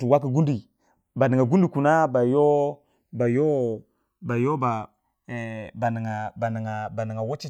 tu yoh waki gundu ba ningya gundu kina ba yoh ba yoh ba yoh ba ninga ba ninga wuchichi